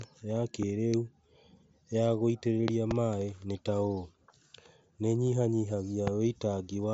ya kĩĩrĩu ya gũĩtĩrĩria maĩ nĩ taũũ, nĩ ĩnyihanyihagia ũitangi wa